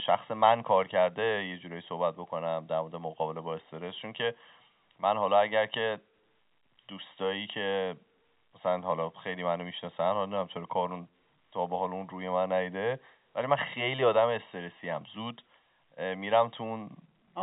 شخص من کار کرده یه جورایی صحبت بکنم در مورد مقابله با استرس چون که من حالا اگر که دوستایی که مثلا حالا خیلی منو میشناسن حالا نمیدونم کارون تا به حال اون روی من نیده ولی من خیلی آدم استرسی هم زود میرم تو اون